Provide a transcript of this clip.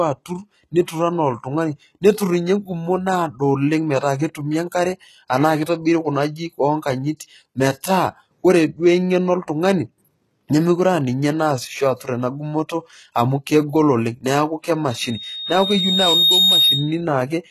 atur, netur enaa oltung'ani netur ninye ng'umot naado oleng' metaa ketumi enkare naake itobiri Kuna ajijik o nkanyit metaa ore duo eng'eno oltung'ani nemekure aa ninye naasisho atur ena gumoto amu kegol oleng', Neeku kemashini, neeku keyeu duo neyauni mashinini